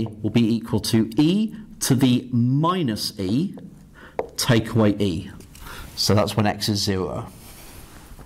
will be equal to e to the minus e, take away e. So that's when x is 0.